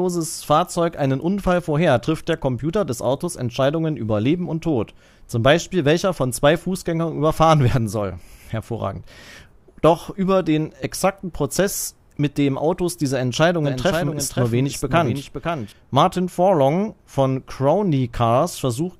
fahrerloses Fahrzeug einen Unfall vorher, trifft der Computer des Autos Entscheidungen über Leben und Tod. Zum Beispiel, welcher von zwei Fußgängern überfahren werden soll. Hervorragend. Doch über den exakten Prozess, mit dem Autos diese Entscheidungen treffen, ist nur wenig bekannt. Martin Forlong von Crony Cars versucht